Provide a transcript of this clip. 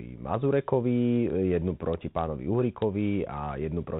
Mazurekovi, jednu proti pánovi Uhrikovi a jednu proti